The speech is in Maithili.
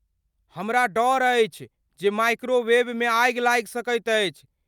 हमरा डर अछि जे माइक्रोवेवमे आगि लागि सकैत अछि।